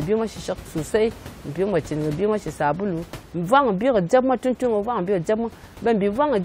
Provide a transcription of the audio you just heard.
bi mwa shɨshɨk sosey. Mpì mu po cɨn kɨ bi mwa shɨ sabulu. Vwang kɨ bi kɨ jep mwa, cɨn-cɨni, vwang kɨ bi kɨ jep mwa, ɓe mbì vwang kɨ